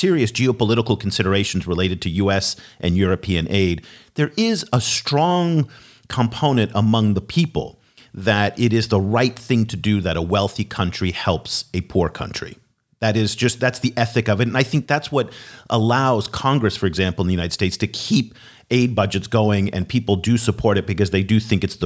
serious geopolitical considerations related to U.S. and European aid, there is a strong component among the people that it is the right thing to do that a wealthy country helps a poor country. That is just that's the ethic of it, and I think that's what allows Congress, for example, in the United States, to keep aid budgets going, and people do support it because they do think it's the